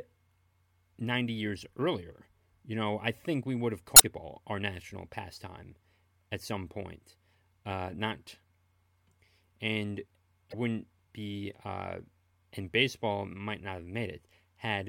90 years earlier. You know, I think we would have basketball our national pastime at some point, uh, not and wouldn't be uh, and baseball might not have made it had